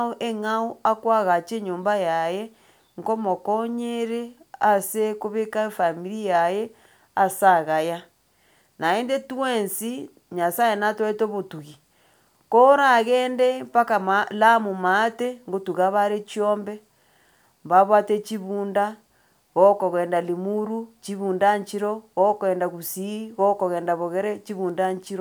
eng'ao akoagacha enyomba yaye nkomokonyere ase ekobeka efamiri yaye ase agaya. Naende twensi, nyasaye natoete obotugi, koragende mpaka ma lamu maate, ngotuga bare chiombe, mbabwate chibunda, bokogenda limuru, chibunda nchiroo, gokoenda gusii, gokogenda bogere chibunda nchiroo.